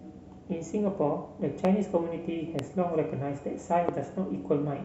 in Singapore the Chinese community has long recognised that size does not equal might